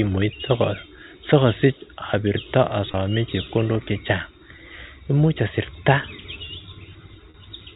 simoit sikosiich abirto si asoom chepkondook che chaang imuuch asirta